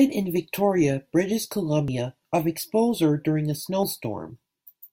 in Victoria, British Columbia of exposure during a snowstorm.